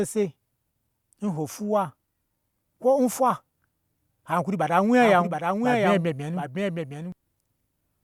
sese, nho fwuwa, kwon fwa, hankuri ɓata wnu nya yan, ɓa bmya nya bmya bmyanu,